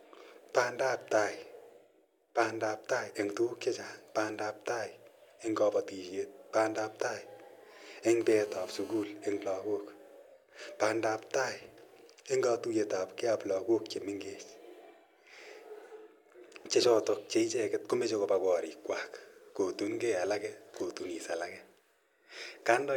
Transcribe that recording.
pandap tai. Pandap tai eng' tuguk che chang' , pandaptai eng' kapatishet, pandaptai eng' peetap sukul eng' lagok, pandap tai eng' katuyet ap gei ap lagok che mengech che chotok che icheget ko mache kopa karikwak kotungei alake, kotunis alake.